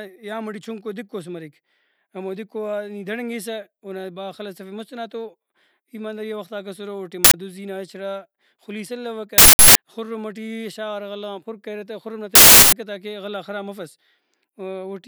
یام ٹی چُنکو دِکوس مریک ہمودے دِکو آ نی دڑنگسہ اونا باآ خلس تفسہ مُست ئنا تو ایمانداریئا وختاک اسرہ او ٹائما دُزی نا ہچڑا خُلیس الوکہ خرم ٹی شاغارہ غلہ غان پُر کریرہ تہ خرم نا تہہ ئے ہُشارکہ تاکہ غلہ غاک خراب مفس اوٹی